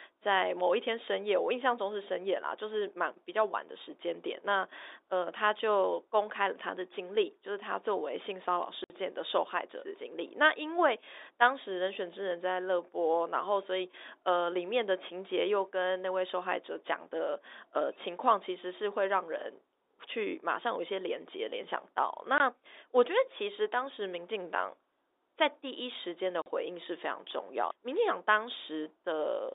在某一天深夜，我印象中是深夜啦，就是蛮比较晚的时间点。那呃，他就公开了他的经历，就是他作为性骚扰事件的受害者的经历。那因为当时人选之人在热播，然后所以呃，里面的情节又跟那位受害者讲的呃情况，其实是会让人。去马上有一些连接联想到，那我觉得其实当时民进党在第一时间的回应是非常重要。民进党当时的